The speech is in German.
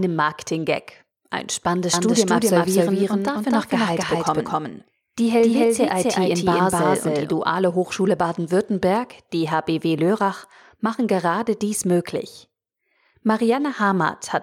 Marketing-Gag. Ein spannendes Studium absolvieren und dafür noch Gehalt bekommen. Die Helvetia IT in Basel und die Duale Hochschule Baden-Württemberg, die HBW Lörrach, machen gerade dies möglich. Marianne Hamert hat